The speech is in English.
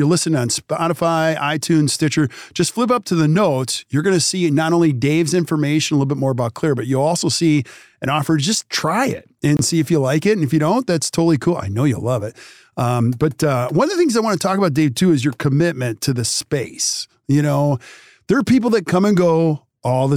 listen on Spotify, iTunes, Stitcher, just flip up to the notes. You're going to see not only Dave's information, a little bit more about Kleer, but you'll also see an offer. Just try it and see if you like it. And if you don't, that's totally cool. I know you'll love it. Um, but uh, one of the things I want to talk about, Dave, too, is your commitment to the space. You know, there are people that come and go all the